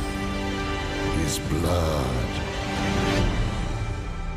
is blurred.